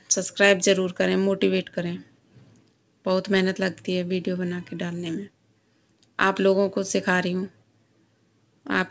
subscribe ज़रूर करें motivate करें बहुत मेहनत लगती है वीडियो बना के डालने में आप लोगों को सिखा रही हूँ